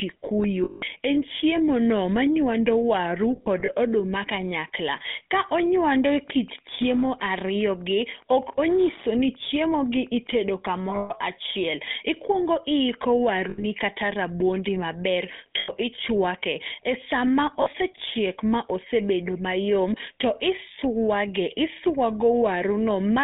jokikuyu, en chiemono ma nywando waru kod oduma kanyakla, ka onywando kit chiemo ariyogi, ok onyiso ni chiemogi itedo kamoro achiel, ikuongo iiko waruni kata rabuondi maber to ichwake, e sama osechiek ma osebedo mayom, to iswage, iswago waruno ma